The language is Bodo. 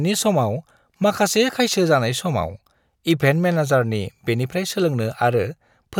समाव माखासे खायसो जानाय समाव, इभेन्ट मेनेजारनि बेनिफ्राय सोलोंनो आरो